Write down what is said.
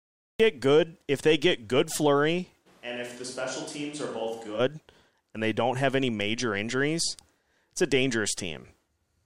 get good, if they get good Fleury, and if the special teams are both good and they don't have any major injuries, it's a dangerous team.